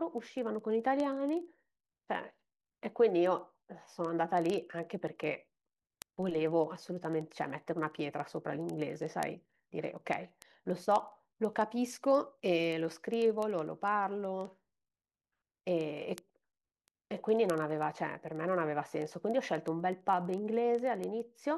uscivano con italiani, cioè, e quindi io eh, sono andata lì anche perché volevo assolutamente, cioè, mettere una pietra sopra l'inglese, sai? Dire, ok, lo so, lo capisco e lo scrivo, lo, lo parlo, e, e e quindi non aveva, cioè, per me non aveva senso. Quindi ho scelto un bel pub inglese all'inizio